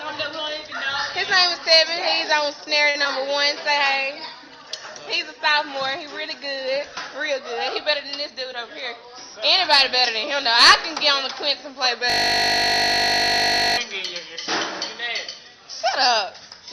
His name is Tevin. He's on snare number one. Say hey. He's a sophomore. He's really good. Real good. He better than this dude over here. Anybody better than him, though. I can get on the quints and play better finger in your, your,